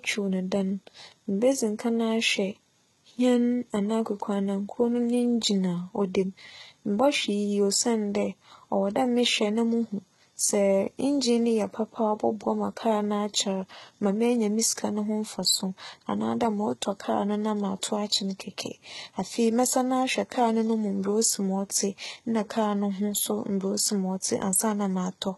etwuw no da no mibedzi nkan ahwɛ hɛn no anaa kwekuananko no ne engine a ͻda mu. Mobͻhwɛ iyi osiandɛ ͻwͻ dɛ mehwɛ na muhu sɛ engine no yɛ papa a ͻbͻboa ma kaar no akyɛr ma menya me sika no ho mfaso anaa dɛ morotͻ kaar no na matow akyen kɛkɛ. Afei, mɛsan ahwɛ kaar no no mu mbrɛ osi ma ͻtse nna kaar no ho so mbrɛ osi ma ͻtse ansaana matͻ.